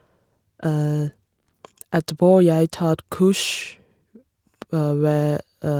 Etterpå jeg tar et kurs p ved